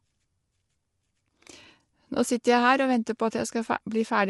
Nå sitter jeg her og venter på at jeg skal fe bli ferdig